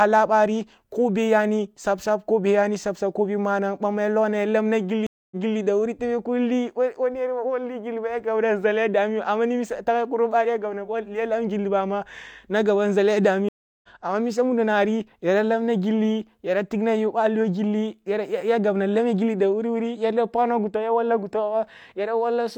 a lah bari koh be na yani tsap tsap ko be yani tsap-tsap ъamma ya logna ni bari bari ka lam gilli dawuri tebe kunli bo nweriba ya gabna nȝala dami yo tagi kuro bari ya lam yilliba amma nȝala ya damu amma misa mudonari yara gabna yara lamna gilli yara tigna ya ъa aliyo gilli ya lamna gilli, ya wolla gutobo yara wolla su